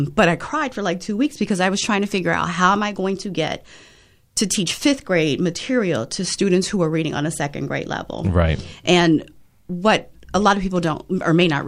but I cried for like two weeks because I was trying to figure out how am I going to get to teach fifth grade material to students who are reading on a second grade level. Right. And what a lot of people don't or may not